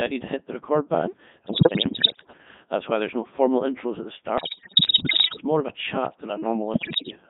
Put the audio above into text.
decided to hit the record button and we went into it. That's why there's no formal intros at the start. This is one is more of a chat than a normal interview,